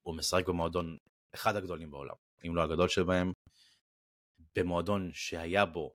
הוא משחק במועדון אחד הגדולים בעולם, אם לא הגדול שבהם, במועדון שהיה בו